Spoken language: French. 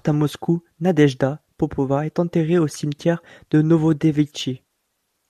à Moscou, Nadejda Popova est enterrée au cimetière de Novodevitchi.